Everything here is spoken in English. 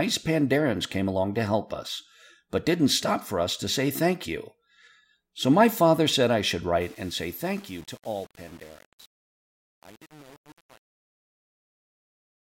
nice Pandarens came along to help us, but didn't stop for us to say thank you. So my father said I should write and say thank you to all Pandarens. I didn't know who to write to, so I gave the letter